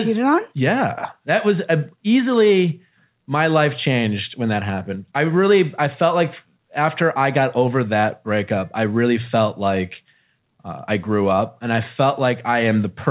Being cheated on? Yeah, that was a, easily my life changed when that happened. I really I felt like after I got over that breakup, I really felt like uh, I grew up and I felt like I am the